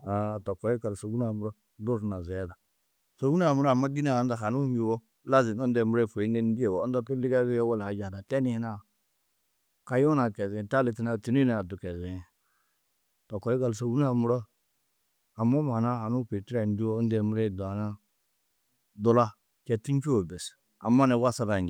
Aã to koo yikallu sôbun-ã muro dôor hunã ziyeda. Sôbun-ã muro amma dîne-ã ha hanuũ njûwo, lazim unda yê muro yê kôi nêndindie yugó. Unda du ndigezi, owol haya hunã. Teni-ĩ hunã kayuã nuã keziĩ. Talit hunã tûne nuã du keziĩ. To koo yikallu sôbun-ã muro, amma maana-ã hanuũ kôi turoa njûwo unda yê muro yê dula četu njûo bes. Amma ni wasag-ã